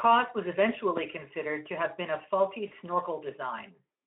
cause was eventually considered to have been a faulty snorkel design.